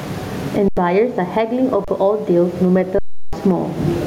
and buyers are haggling over all deals no matter small